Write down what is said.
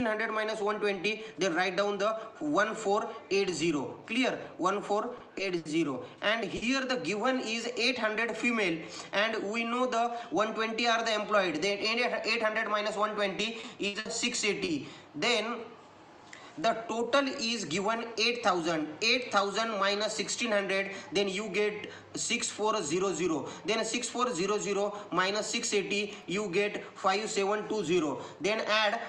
minus 120 then write down the 1480 clear 1480 and here the given is 800 female and we know the 120 are the employed then 800 minus 120 is a 680 then the total is given 8000 8000 minus 1600 then you get 6400 then 6400 minus 680 you get 5720 then add